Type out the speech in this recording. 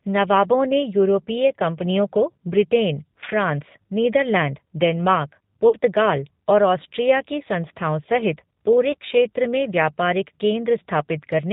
नवाबों ने यूरोपीय कंपनियों को Britain, France, Netherland, Denmark, Portugal और ऑस्ट्रिया की संस्थाओं सहित पूरे क्षेत्र में व्यापारिक केंद्र स्थापित करने